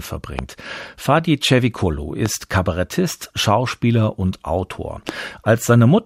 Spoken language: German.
verbringt. Fadi Cevicolo ist Kabarettist, Schauspieler und Autor. Als seine Mutter